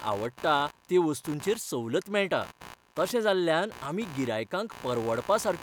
आवडटा ते वस्तूंचेर सवलत मेळटा, तशें जाल्ल्यान आमी गिरायकांक परवडपा सारक्यो